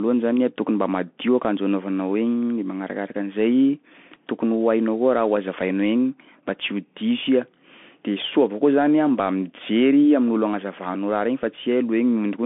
zany a, tokony mba madio akanjo anaovanao egny de magnarakaraka an'zay tokony ho hainao koa raha ho azavainao egny mba tsy ho diso iha de soa avao koa zany a mba mijery amin'olo agnazavanao raha regny fa tsy hay loha igny miondrikondriky